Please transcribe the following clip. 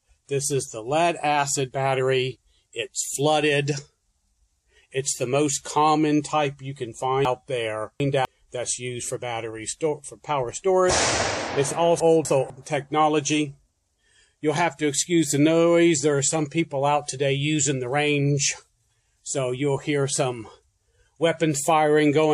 This is the lead acid battery. It's flooded. It's the most common type you can find out there that's used for battery store for power storage. It's also old technology. You'll have to excuse the noise. There are some people out today using the range, so you'll hear some weapons firing going